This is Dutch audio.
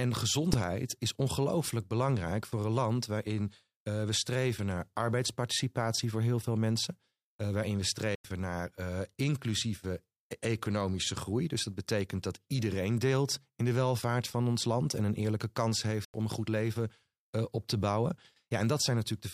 en gezondheid is ongelooflijk belangrijk voor een land waarin eh, we streven naar arbeidsparticipatie voor heel veel mensen. Eh, waarin we streven naar eh, inclusieve e-, economische groei. Dus dat betekent dat iedereen deelt in de welvaart van ons land en een eerlijke kans heeft om een goed leven op te bouwen. Ja, en dat zijn natuurlijk de